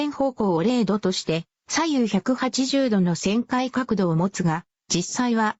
方向を0度として左右180度の旋回角度を持つが、実際は